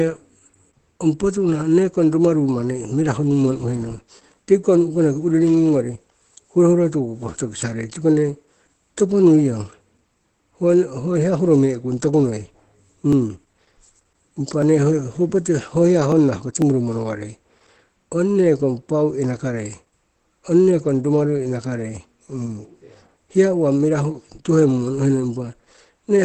nee ong potuwana neekong rumaru manni mirahu nummo nu'henuiyong, tikiko nu'konoki urini ngungori, hurohurotu ko urukoh tokisarei tiko nee topo nuiyong, ho hiya hurome'kung tokunoi. Impa nee ho poti ho hiya honna hoko timuru monowarei, ong neekong pau inakarei, ong neekong rumaru inakarei. Hiya uwa mirahu tuhemummo nu'henuiyong impa, nee